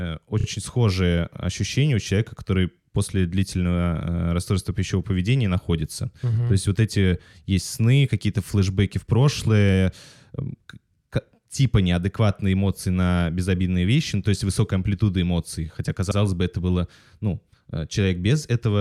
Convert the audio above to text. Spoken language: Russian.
очень схожие ощущения у человека, который после длительного э, расстройства пищевого поведения находится. Угу. То есть вот эти есть сны, какие-то флешбеки в прошлое, эм, типа неадекватные эмоции на безобидные вещи, ну, то есть высокая амплитуда эмоций. Хотя, казалось бы, это было, ну, э, человек без этого